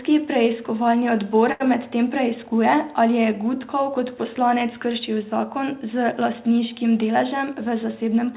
preiskovalni odbor medtem preiskuje, ali je Gudkov kot poslanec kršil zakon z lastniškim deležem v zasebnem